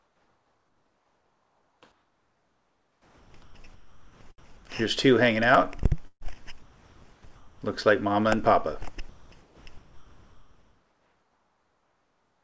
Here's two hanging out. Looks like mama and papa.